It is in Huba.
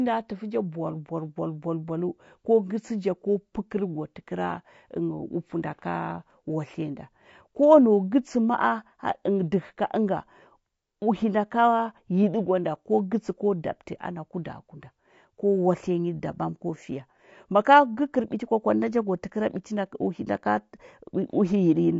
nda tətə ja borbor bol boləu ko gətsə ja ko pəkeri gwatəkera upu nda ka watliya nda. Ko nau gətsi ma’a ɗəhə ka ənga uhi nda ka yidəgwə nɗa ko gətsi ko dabətiana kudaku nda ko watliya nyi dabam ko fiya maka gəkəri biti kwakwadə nda ja, gwati kəra ɓiti uhi nɗa ka, uhi yiɗa yiɗə